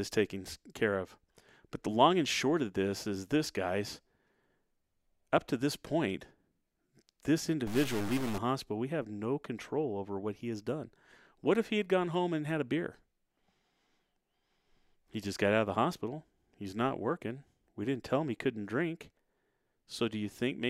this taken care of. But the long and short of this is this, guys. Up to this point, this individual leaving the hospital, we have no control over what he has done. What if he had gone home and had a beer? He just got out of the hospital. He's not working. We didn't tell him he couldn't drink. So, do you think